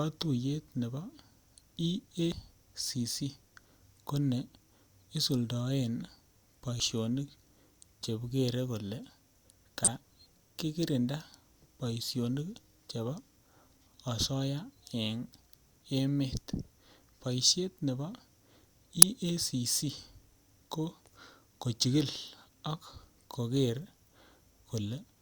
kotuyet nebo EACC ko ne isuldoen boisionik che gere kole kakirinda boisionik chebo asoya en emet. Boishet nebo EACC ko kochigil ak koger kole